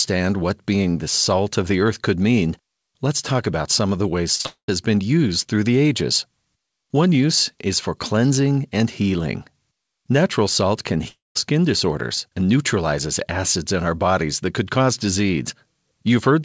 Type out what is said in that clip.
understand what being the salt of the earth could mean, let's talk about some of the ways salt has been used through the ages. One use is for cleansing and healing. Natural salt can heal skin disorders and neutralizes acids in our bodies that could cause disease. You've heard